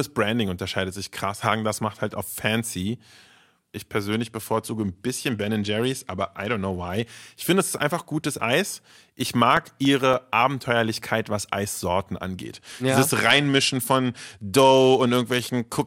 das Branding unterscheidet sich krass. Hagen das macht halt auf fancy ich persönlich bevorzuge ein bisschen Ben Jerry's, aber I don't know why. Ich finde, es ist einfach gutes Eis. Ich mag ihre Abenteuerlichkeit, was Eissorten angeht. Ja. Dieses Reinmischen von Dough und irgendwelchen